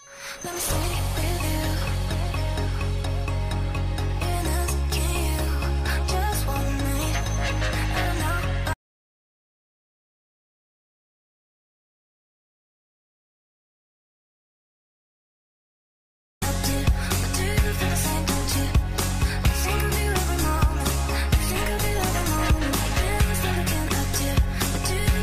I'm sorry.